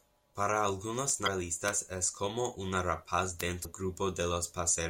Para algunos naturalistas es como una rapaz dentro grupo de los